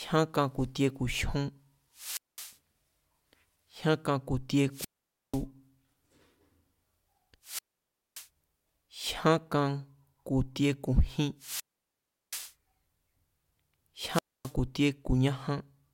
jyan kan ku̱ tie ku̱ jyon, jyán kan ku̱ tie jyán kan ku̱ tie ku̱ jin, ku̱ tie ku̱ ñajan,